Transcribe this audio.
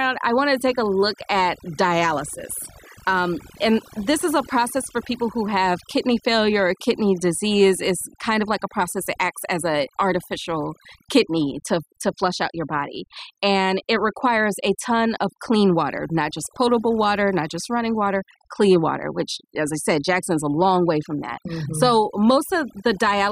ground, I want to take a look at dialysis. Um, and this is a process for people who have kidney failure or kidney disease. It's kind of like a process that acts as an artificial kidney to, to flush out your body. And it requires a ton of clean water, not just potable water, not just running water, clean water, which, as I said, Jackson's a long way from that. Mm-hmm. So most of the dialysis